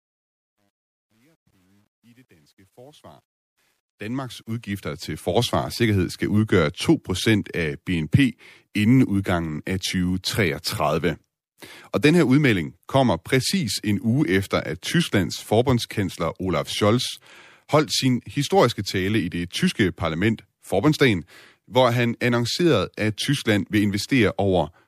der skal skydes flere penge i det danske forsvar. Danmarks udgifter til forsvar og sikkerhed skal udgøre 2% af BNP inden udgangen af 2033. Og den her udmelding kommer præcis en uge efter, at Tysklands forbundskansler Olaf Scholz holdt sin historiske tale i det tyske parlament forbundsdagen, hvor han annoncerede, at Tyskland vil investere over